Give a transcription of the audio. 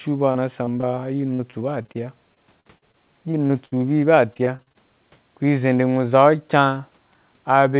wa na san ba a yiri nutsu badate ku ri ʒende waa u kya abye